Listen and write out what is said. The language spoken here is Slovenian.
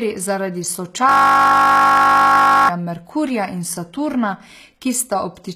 zaradi sočasnega Merkurja in Saturna, ki sta